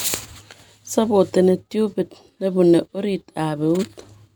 Sappoteni tiubit nebune orit ab euut